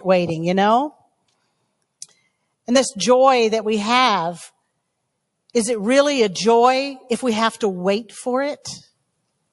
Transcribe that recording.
waiting, you know? And this joy that we have is it really a joy if we have to wait for it?